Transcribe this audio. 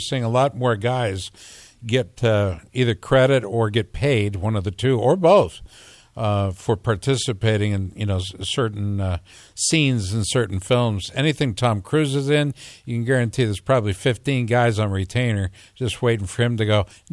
seeing a lot more guys get uh, either credit or get paid, one of the two or both, uh, for participating in you know certain uh, scenes in certain films. Anything Tom Cruise is in, you can guarantee there's probably 15 guys on retainer just waiting for him to go